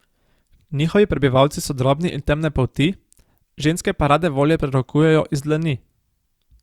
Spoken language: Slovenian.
Njihovi prebivalci so drobni in temne polti, ženske pa rade volje prerokujejo iz dlani.